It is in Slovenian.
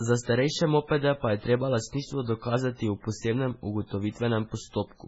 Za starejše mopede pa je treba lastništvo dokazati v posebnem ugotovitvenem postopku.